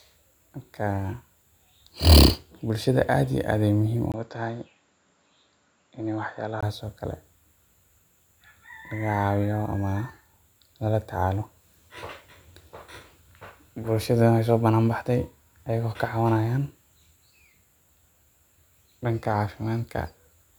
marka, bulshada aad iyo aad ayeey muhiim oogu tahay in la caawiyo ama lala dadaalo, bulshada waay soo banaan baxde ayago ka cawanayaan danka cafimaadka